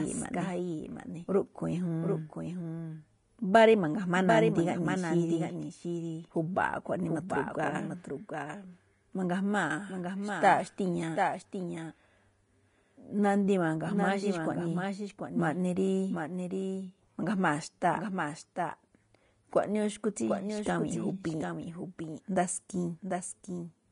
ndaxkaa̱, jayii̱ ma̱ꞌne. Rúꞌkhue̱n ñajuun, mbá rí ma̱nga̱jmáá nandi gáꞌnii̱ xí rí ju̱ba̱a̱ꞌ xkuaꞌnii ma̱tru̱guaa̱, ma̱nga̱jmáa̱ xtáaꞌ xtíñaaꞌ. Nandi ma̱nga̱jmáá xí xkuaꞌnii, ma̱ꞌne rí ma̱ngajmaa̱ xtáaꞌ, xkuaꞌniúú xu̱kú tsí xkawi̱i̱nꞌ ju̱bi̱i̱nꞌ ndaskiin,